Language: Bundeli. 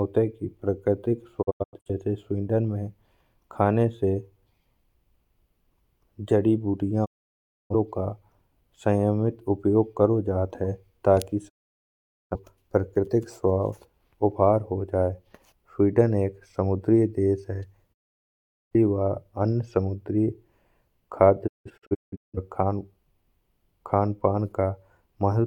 प्राकृतिक स्वाद जैसे स्वीडन में खाने से जड़ी बूटियाँ का संयमित उपयोग करों जात है ताकि प्राकृतिक उपहार हो जाए। स्वीडन एक समुद्री देश है व अन्य समुद्री खाद्य स्वीडन पर खान पान